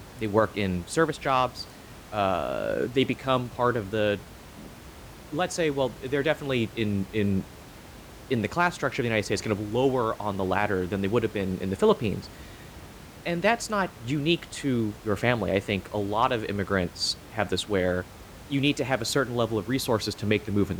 they work in service jobs. Uh, they become part of the let's say well they're definitely in in in the class structure of the United States kind of lower on the ladder than they would have been in the Philippines. And that's not unique to your family. I think a lot of immigrants have this where you need to have a certain level of resources to make the move in the